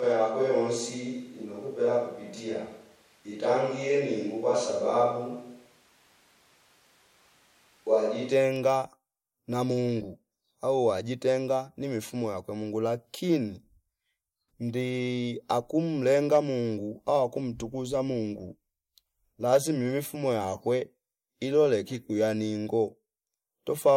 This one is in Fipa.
yakwe wonsi ino kupela kupitia itangie ninguu kwasababu wajitenga na Mungu au wajitenga ni mifumo yakwe mungula akini ndi akumlenga Mungu au wakumtukuza Mungu lazi mimi fumo yakwe iloleki kwiyani ningo tafouti